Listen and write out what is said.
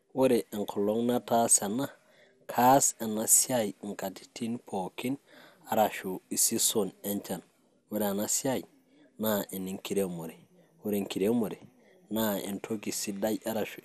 Ore enkolong' nataasa ena, kaas enasiai inkatitin pookin, arashu i season enchan. Ore enasiai, naa enkiremore, Ore enkiremore, naa entoki sidai arashu